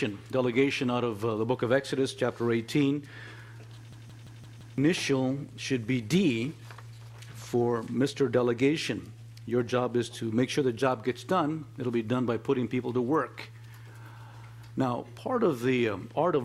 Delegation out of uh, the book of Exodus, chapter 18, initial should be D for Mr. Delegation. Your job is to make sure the job gets done. It'll be done by putting people to work. Now, part of the um, art of